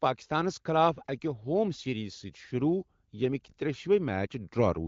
پٲکِستانس خٕلاف اَکہِ home series سٕتۍ شُروٗع، ییٚمِکۍ ترٛیٚشوَے میچ ڈرٛا